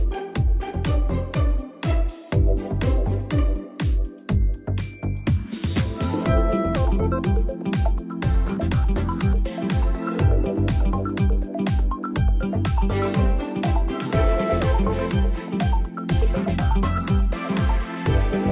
Thank you.